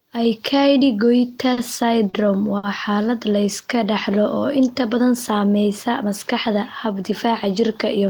Aicardi Goutieres syndrome waa xaalad la iska dhaxlo oo inta badan saameeya maskaxda, habka difaaca jirka, iyo